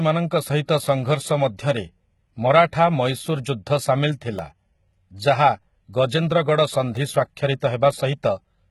ପଡ଼ୋଶୀମାନଙ୍କ ସହିତ ସଂଘର୍ଷ ମଧ୍ୟରେ ମରାଠା ମୈଶୂର ଯୁଦ୍ଧ ସାମିଲ ଥିଲା, ଯାହା ଗଜେନ୍ଦ୍ରଗଡ଼ ସନ୍ଧି ସ୍ୱାକ୍ଷରିତ ହେବା ସହିତ